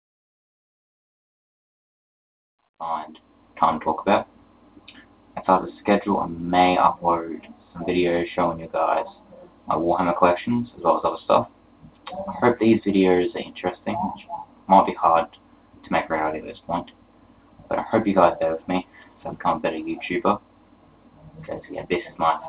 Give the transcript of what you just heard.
as well as whatever else I might find time to talk about. As far as the schedule, I may upload some videos showing you guys my Warhammer collections, as well as other stuff. I hope these videos are interesting, which might be hard to make reality at this point. But I hope you guys bear with me, I become a better YouTuber. Because, yeah, this is my